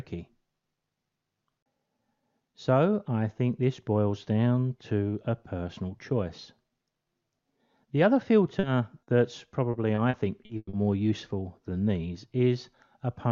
tricky. So I think this boils down to a personal choice. The other filter that's probably, I think, even more useful than these is a